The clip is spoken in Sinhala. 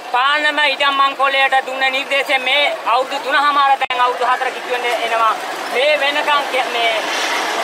පාර්ලම ඉඩම් මංකොල්ලයට දුන්න නිර්දේශය මේ අවුරුදු 3 හමාර දැන් අවුරුදු 4 කිතුවෙන් එනවා. මේ වෙනකන් මේ